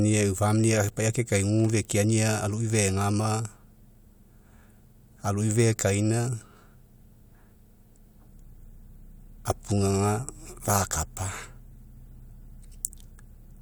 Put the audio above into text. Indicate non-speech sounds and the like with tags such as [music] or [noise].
eu [unintelligible] kapai ake kaigugu fekeania, aloi fegama, aloi fekaina, apuga ga, fakapa,